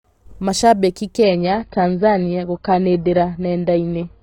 Mashabĩki Kenya, Tanzania gũkanĩdĩra nendainĩ.